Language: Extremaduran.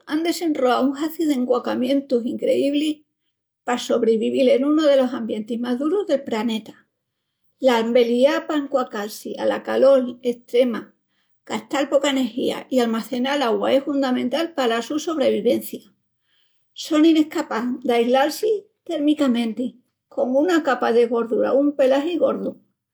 án desenroau un haci d'enquacamientus increíblis pa sobrevivil en unu delos ambientis más durus del praneta. L'albeliá pa enquacal-si ala calol estrema, gastal poca energía i almacenal augua es hundamental pala su sobrevivencia. Sonin escapás d'aislal-si térmicamenti, con una capa de gordura o con un pelagi gordu,